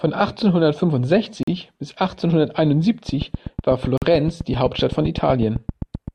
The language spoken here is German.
Von achtzehnhundertfünfundsechzig bis achtzehnhunderteinundsiebzig war Florenz die Hauptstadt von Italien.